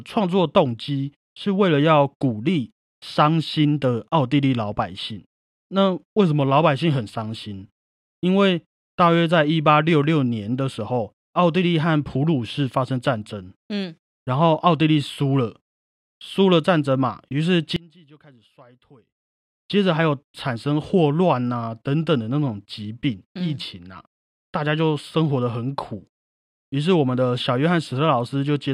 创作动机是为了要鼓励伤心的奥地利老百姓。那为什么老百姓很伤心？因为大约在一八六六年的时候，奥地利和普鲁士发生战争，嗯，然后奥地利输了，输了战争嘛，于是经济就开始衰退，接着还有产生霍乱啊等等的那种疾病、疫情啊，大家就生活的很苦。于是我们的小约翰·史特老师就接